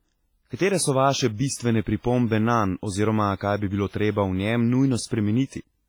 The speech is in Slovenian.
Katere so vaše bistvene pripombe nanj oziroma kaj bi bilo treba v njem nujno spremeniti?